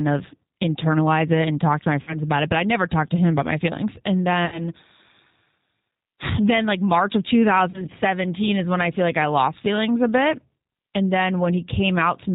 of internalize it and talk to my friends about it, but I never talked to him about my feelings. And then then like March of 2017 is when I feel like I lost feelings a bit. And then when he came out to